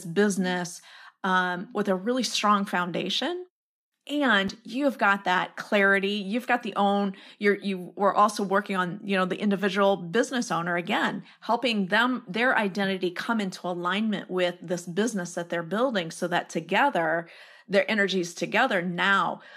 business um, with a really strong foundation and you've got that clarity you've got the own you're you were also working on you know the individual business owner again helping them their identity come into alignment with this business that they're building so that together their energies together now